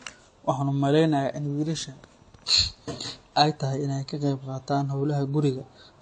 Waxaan u maleynayaa in wiilasha ay tahay inay ka qeyb qaataan howlaha guriga